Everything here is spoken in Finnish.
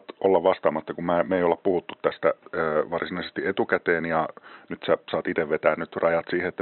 olla vastaamatta, kun mä, me ei olla puhuttu tästä ö, varsinaisesti etukäteen ja nyt sä saat itse vetää nyt rajat siihen, että